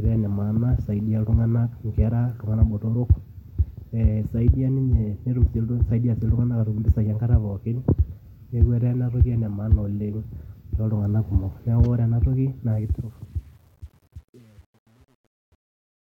etaa enemaana saidi oltung'anak, inkera, iltung'anak botorok, esaidia ninye netum si nisaidia si iltung'anak atum impisai enkata pookin, neku etaa enatoki enemaana oleng toltung'anak kumok. Neeku ore enatoki, nakituruf, eh kule itobirunyeki, neku kesidai